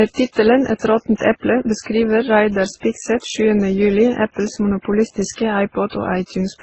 tittelen «Et råttent eple» beskriver Reidar Spigseth 7. juli Apples monopolistiske iPod- og